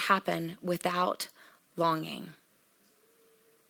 happen without longing.